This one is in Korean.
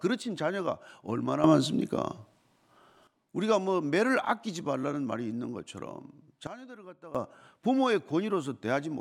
그르친 자녀가 얼마나 많습니까? 우리가 뭐 매를 아끼지 말라는 말이 있는 것처럼 자녀들을 갖다가 부모의 권위로서 대하지